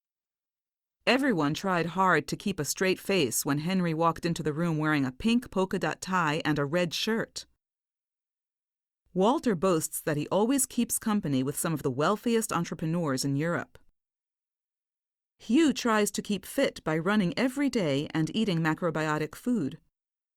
Everyone tried hard to keep a straight face when Henry walked into the room wearing a pink polka dot tie and a red shirt. Walter boasts that he always keeps company with some of the wealthiest entrepreneurs in Europe. Hugh tries to keep fit by running every day and eating macrobiotic food.